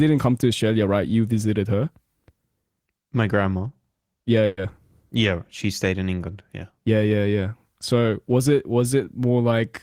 didn't come to australia right you visited her my grandma yeah yeah yeah she stayed in england yeah yeah yeah yeah so was it was it more like